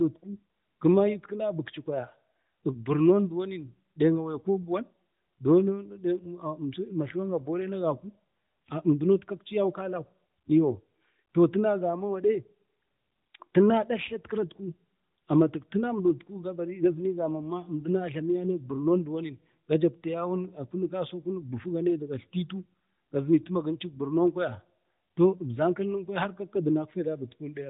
do ayut ku nabikci kwaya ukburnan duwon nek awe koɓuwan nek ma tluwan abore undo akci mam kalau, toh tina gamai gane tina ɗatltla iyo amatuk tina gamau gade gaɗaritu ma unduna ajlamiya ukburnon ga jabte awan a kunu kaso a kunik buhu ma ajlamiyane ukburnon kwaya to ibzarkalinin kwaya har kakkadim afke dabut kuwun ɗera,